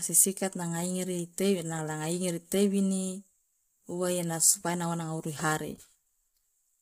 sikat nanga ingiri la nanga ingiri itebini uwa supaya uwa nanga uru ihare.